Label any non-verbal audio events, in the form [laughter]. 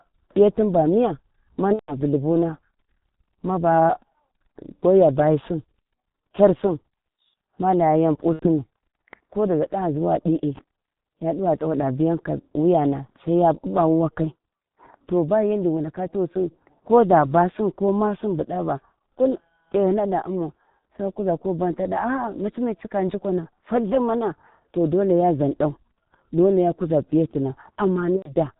p’iyatin ba miya man gilthubuna mabo goya buyisin kyarsin ma loya yau p’usin ko dagani ʒuwa di’i wa diva dawada biya wuyana sai ya ɓuɓa wuwakai to ba yandi wu ndaka [hesitation] koda basin masiu dava kull t’ehiaa da umau sai wakuʒa ko baghi ta dava ni cika njukwara falkhin manau to dole yan ʒandau dole ya kuza fiyatena amma nida.